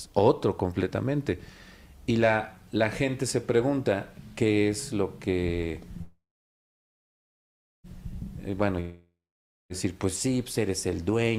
otro completamente. Y la, la gente se pregunta qué es lo que, eh, bueno, decir, pues sí, pues eres el dueño.